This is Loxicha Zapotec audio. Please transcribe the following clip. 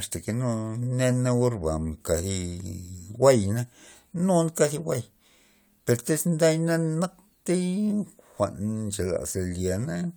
nu nen re orba mka zi jwa'y na nun ka zi jwa'y per tyz nday nak tey jwa'n nchelaz la lya na